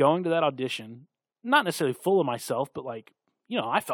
going to that audition, not necessarily full of myself, but like you know, I felt